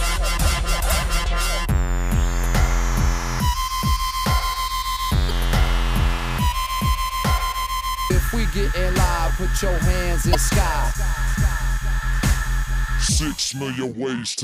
getting live, put your hands in the sky. Six million ways to